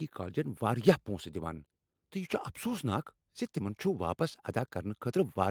کالجن واریاہ پونٛسہٕ دوان تہٕ یہ چھ افسوس ناک ز تمن چھ واپس ادا کرنہٕ خٲطرٕ